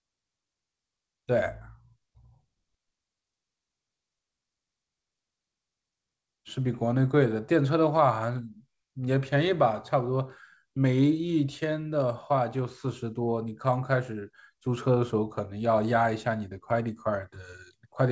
对，是比国内贵的。电车的话还是也便宜吧，差不多每一天的话就四十多。你刚开始租车的时候，可能要压一下你的 credit card 的 credit